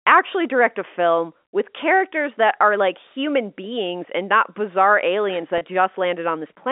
actually direct a film, with characters that are like human beings and not bizarre aliens that just landed on this